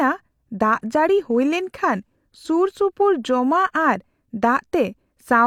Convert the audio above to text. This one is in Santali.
ᱫᱟᱜ ᱡᱟᱹᱲᱤ ᱦᱩᱭ ᱞᱮᱱᱠᱷᱟᱱ ᱥᱩᱨᱼᱥᱩᱯᱩᱨ ᱡᱚᱢᱟᱜ ᱟᱨ ᱫᱟᱜ ᱛᱮ